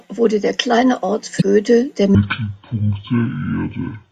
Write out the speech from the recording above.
wurde der kleine Ort für Goethe der „Mittelpunkt der Erde“.